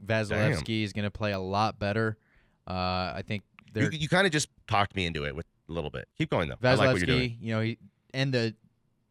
vasilevskiy is going to play a lot better uh, i think you, you kind of just talked me into it with a little bit keep going though vasilevskiy like you know he, and the